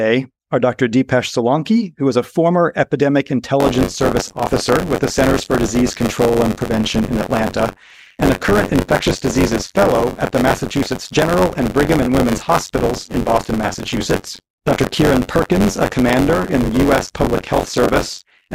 today are Dr. Dipesh Solanky, who is a former Epidemic Intelligence Service officer with the Centers for Disease Control and Prevention in Atlanta, and a current infectious diseases fellow at the Massachusetts General and Brigham and Women's Hospitals in Boston, Massachusetts. Dr. Kiran Perkins, a commander in the U.S. Public Health Service